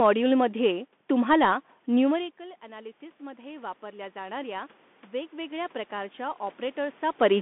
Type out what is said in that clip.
मॉड्यूलमध्ये तुम्हाला न्युमरिकल ॲनॕलिसिसमध्ये वापरल्या जाणाऱ्या वेगवेगळ्या प्रकारच्या ऑपरेटर्सचा परिचय